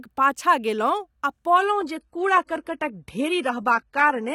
पाछाँ गेलहुँ आ पओलहुँ जे कूड़ा कर्कटक ढेरी रहबाक कारणेँ